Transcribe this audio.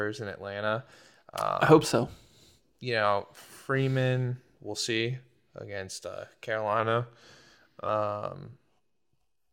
numbers in Atlanta. Um, I hope so. You know, Freeman, we'll see against uh, Carolina. Um,